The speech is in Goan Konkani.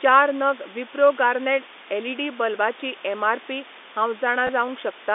चार नग विप्रो गार्नेट एलईडी बल्बा ची एमआरपी हांव जाणा जावंक शकता